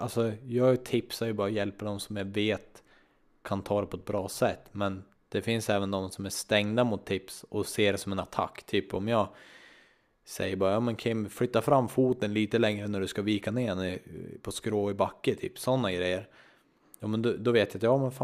alltså jag tipsar ju bara hjälper de som jag vet kan ta det på ett bra sätt. Men det finns även de som är stängda mot tips och ser det som en attack. Typ om jag säger bara, ja men Kim flytta fram foten lite längre när du ska vika ner på skrå i backe, typ sådana grejer. Ja men då, då vet jag att, ja men fan